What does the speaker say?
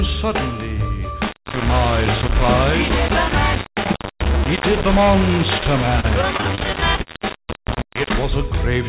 suddenly, to my surprise, he did the mash. He did the monster mash. The monster mash. It was a